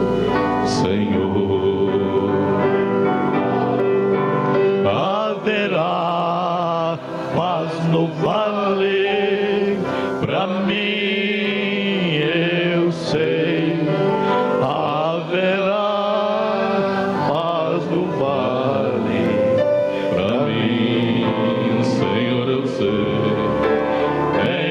Senhor. Haverá paz no vale para mim, eu sei. Haverá você em